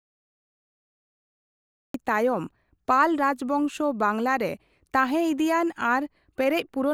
ᱛᱟᱭᱚᱢ ᱯᱟᱞ ᱨᱟᱡᱽᱵᱚᱝᱥᱚ ᱵᱟᱝᱞᱟᱨᱮ ᱛᱟᱦᱮ ᱤᱫᱤᱭᱟᱱ ᱟᱨ ᱯᱮᱨᱮᱡᱯᱩᱨᱟᱱ